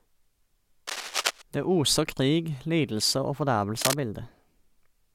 Det oser krig, lidelse og fordervelse av bildet.